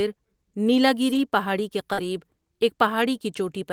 نیلاگیری پہاڑی کے قریب ایک پہاڑی کی چوٹی